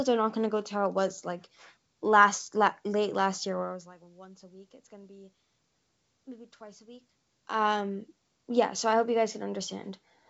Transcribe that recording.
are not going to go to how it was like last la- late last year where it was like once a week it's going to be maybe twice a week um yeah so i hope you guys can understand